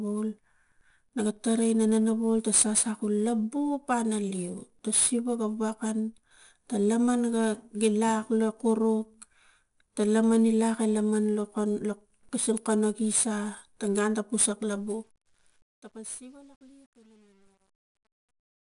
nonovaul naga tarai e nonovaul sasak labu panaleu lo siva ga wekan ta laman ga gi lak lo kuru ta laman i lak la laman lokon kasai kana gi sang tang gun ta pusak labu tapa siva lak liak ina minang e a weka pan a malang